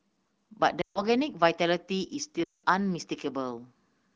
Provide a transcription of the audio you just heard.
but the organic vitality is still unmistakable